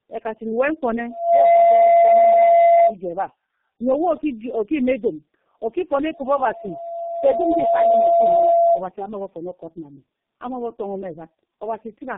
e ka ching we ngone na o ki joe ntem-i-mbǝnghe ka biji. ebha nyo obhu o ki ji o ki kim ejum o ki fon efub Obhasi se ejum nji mfa nji mme n ki yim nna Obhasi a mo bha o fon okot na mme. A mo bha tonghe m ebhat Obhasi tik a